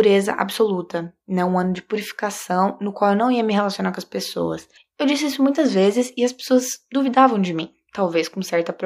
pureza absoluta, né, um ano de purificação no qual eu não ia me relacionar com as pessoas. Eu disse isso muitas vezes e as pessoas duvidavam de mim, talvez com certa